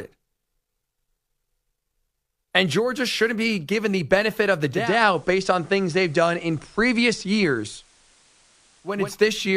And Georgia shouldn't be given the benefit of the doubt based on things they've done in previous years when it's this